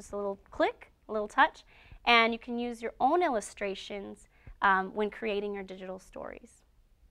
just a little click, a little touch, and you can use your own illustrations um, when creating your digital stories.